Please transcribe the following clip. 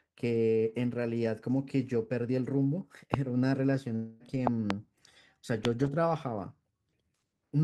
que en realidad como que yo perdí el rumbo. Era una relación que, mm, o sea, yo, yo trabajaba. No,